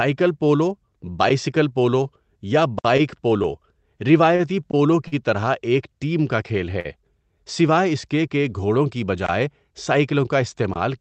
cycle polo, bicycle polo, یا bike polo روایتی polo کی طرح ایک ٹیم کا کھیل ہے، سوائے اس کے کہ گھوڑوں کی بجائے سائیکلوں کا استعمال